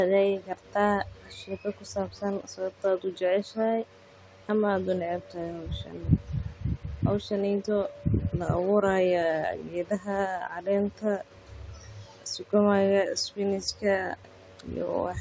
waadigi kartaa sheeka ku sabsan sababta aad ujeceshahay ama unecbahay howshan geedaha la abuurayo si